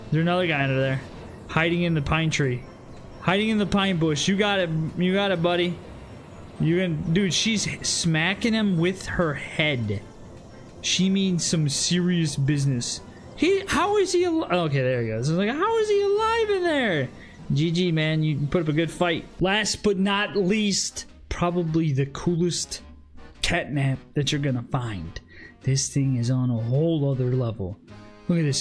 There's another guy under there. Hiding in the pine tree. Hiding in the pine bush. You got it. You got it, buddy. You can, dude, she's smacking him with her head. She means some serious business. He, how is he? okay, there he goes. I was like, how is he alive in there? GG, man, you put up a good fight. Last but not least, probably the coolest catnap that you're gonna find. This thing is on a whole other level. Look at this